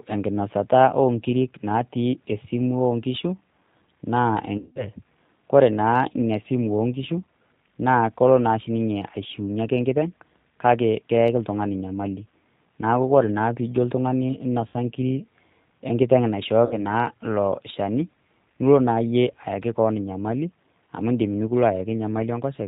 enkinosata oonkirik naatu esimu o nkishu, naa ore naa ina simu oonkishu , naa kelo naake ninye aishunye enkiteng', kake keyaki oltung'ni enyamali, neaku ore naa pee ijo oltung'ani inosa inkiri enkiteng' naishooki naa ilo shani, nilo naayie aaki kewon enyamali, amu indim nekilo aaki enyamali enkoshoke,